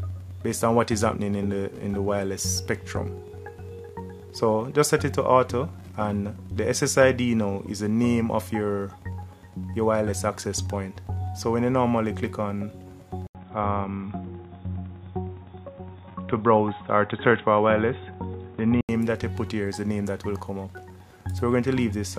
based on what is happening in the in the wireless spectrum. So just set it to auto and the SSID now is the name of your your wireless access point. So when you normally click on um, to browse or to search for wireless, the name that you put here is the name that will come up so we're going to leave this